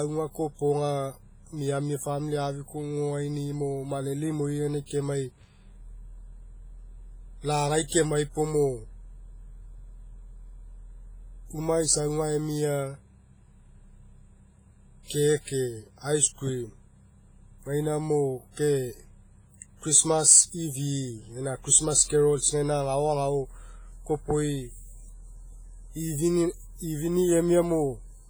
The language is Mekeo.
auga koa iopoga miamia famili afigugagoaini'i mo malele imoi mo ganiniagai kemai, lagai kemai puo uma isauga emia keke ice cream, gaina mo ke christmas fifi'i gaina chrsitmas carols gaina agao agao kop fifni'i emia